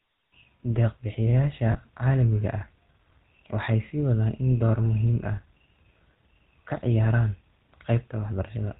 Deeq bixiyayaasha caalamiga ahi waxay siiwadaan inay door muhiim ah kaciyaaraan qaybta waxbarashada